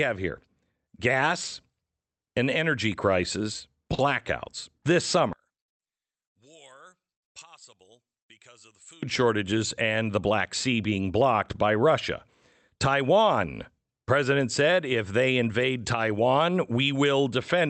have here gas and energy crisis, blackouts this summer, war possible because of the food shortages and the Black Sea being blocked by Russia, Taiwan. President said, if they invade Taiwan, we will defend